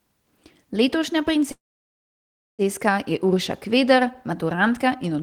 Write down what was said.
Letošnja Princeska je Urša Kveder, maturantka in